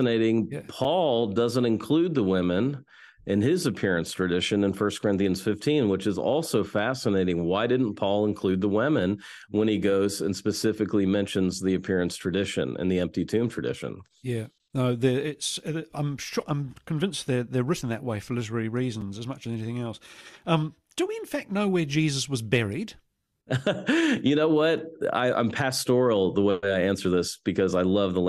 fascinating. Yeah. Paul doesn't include the women in his appearance tradition in 1 Corinthians 15, which is also fascinating. Why didn't Paul include the women when he goes and specifically mentions the appearance tradition and the empty tomb tradition? Yeah. No, it's. Uh, I'm sure. I'm convinced they're they're written that way for literary reasons as much as anything else. Um, do we in fact know where Jesus was buried? you know what? I, am pastoral the way I answer this because I love the